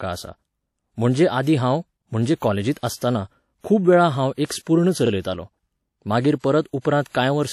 आसा. म्हणजे आदी हांव, म्हणजे कॉलेजींत आसताना, खूब वेळा हांव एक स्पुर्ण चलयतालों. मागीर परत उपरांत काय वर्सां